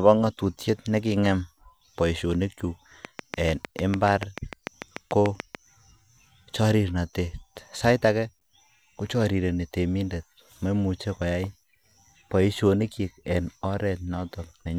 nebo ngatutiet nekingem boisionikyuk en mbar ko chorirnotet sait age ko chorireni temindet momuche kotem boisionik kyik en oret noton ne